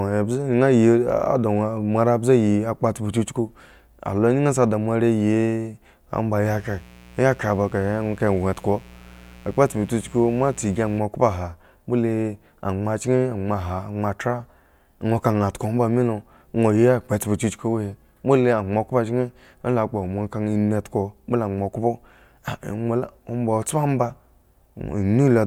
mbe nha yi ah da swo moarehwin mbze yi khren ayi khren ba kahe ŋwo ka enkhu enhgo akpatspo chuchuku wo he mbole angba chki a la kpo nga dwo ka inu dko mbole angba khpo ŋwo kpha kso mba inu lu